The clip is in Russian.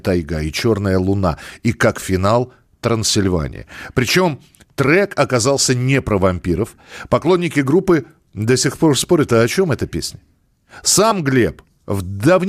тайга», и «Черная луна», и как финал «Трансильвания». Причем трек оказался не про вампиров. Поклонники группы до сих пор спорят, а о чем эта песня? Сам Глеб в